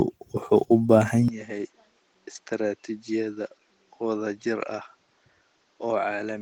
wuxuu u baahan yahay istiraatiijiyad wadajir ah oo caalami